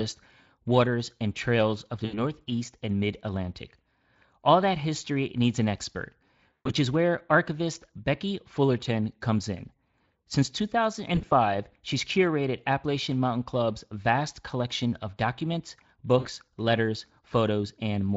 waters, and trails of the Northeast and Mid Atlantic. All that history needs an expert, which is where archivist Becky Fullerton comes in. Since 2005, she's curated Appalachian Mountain Club's vast collection of documents, books, letters, photos, and